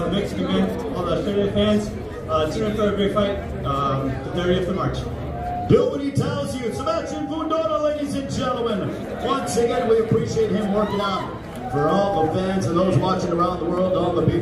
the Mexican fans, all the Australian fans. Uh, tune in for a great fight, um, the 30th of March. Do what he tells you. Sebastian action Fundora, ladies and gentlemen. Once again, we appreciate him working out. For all the fans and those watching around the world on the